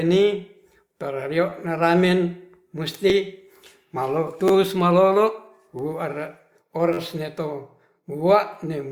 teleni torario naramen musti malotus malolo hu are orsneto waa nemu